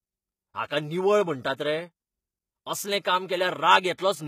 हाका निवळ म्हणटात रे. असलें काम केल्यार राग येतलोच